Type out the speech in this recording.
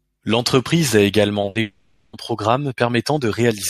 L'entreprise a également programme permettant de réaliser